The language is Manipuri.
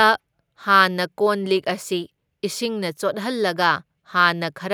ꯍꯥꯟꯅ ꯀꯣꯟ ꯂꯤꯛ ꯑꯁꯤ ꯏꯁꯤꯡꯅ ꯆꯣꯠꯍꯜꯂꯒ ꯍꯥꯟꯅ ꯈꯔ